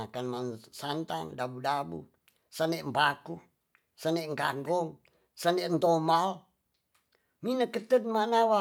makan man santan dabu dabu sanem paku saneen kangkong sandeen tombal mine ketet ma nawa